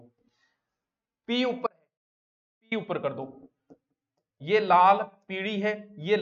P ऊपर ऊपर कर दो ये लाल पीड़ी है ये